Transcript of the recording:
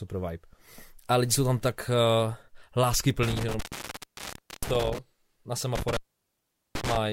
super vibe. A lidi jsou tam tak uh, láskyplný, na semaforech mají